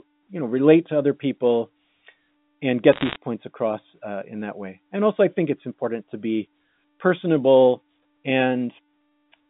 you know relate to other people and get these points across uh, in that way and also i think it's important to be personable and